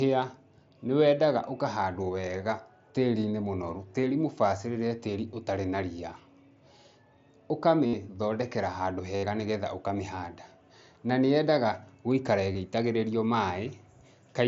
mũhĩa nĩ wendaga ũkahandwo wega tĩĩri-inĩ mũnoru, tĩĩri mũbacĩrĩre, tĩĩri ũtarĩ na ria, ũkamĩthondekera handũ hega nĩgetha ũkamĩhanda, na nĩyendaga gũikara ĩgĩitagĩrĩrio maĩ